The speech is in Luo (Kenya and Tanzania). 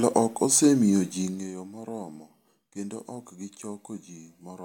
ok osemiyo ji ng'eyo moromo kendo ok gichoko ji